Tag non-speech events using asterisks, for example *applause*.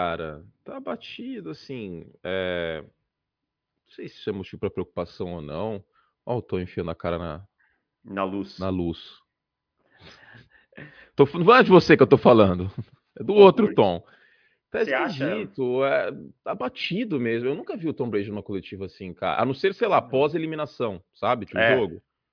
cara. Tá batido, assim. É... Não sei se isso é motivo para preocupação ou não. Olha o Tom enfiando a cara na... Na luz. Na luz. *laughs* tô... Não é de você que eu tô falando. É do outro Tom. É, tá esquisito, é abatido mesmo. Eu nunca vi o Tom Brady numa coletiva assim, cara. A não ser, sei lá, uhum. pós-eliminação, sabe? Tipo, é. jogo.